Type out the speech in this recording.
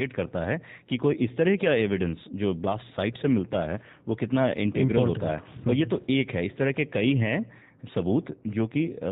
करता है कि कोई इस तरह का एविडेंस जो ब्लास्ट साइट से मिलता है वो कितना इंटेग्रल होता है और ये तो एक है इस तरह के कई हैं सबूत जो कि